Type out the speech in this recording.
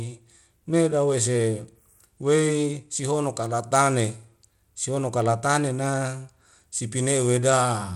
me dawese wei sihono kalatane sihono kalatane na sipine weda